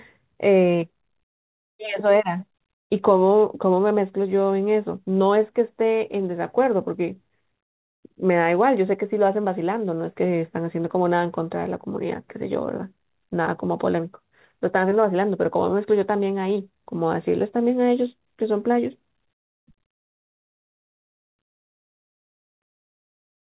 eh, y eso era. ¿Y cómo, cómo me mezclo yo en eso? No es que esté en desacuerdo, porque... Me da igual, yo sé que sí lo hacen vacilando, no es que están haciendo como nada en contra de la comunidad, qué sé yo, ¿verdad? Nada como polémico. Lo están haciendo vacilando, pero como me excluyo también ahí, como decirles también a ellos que son playos.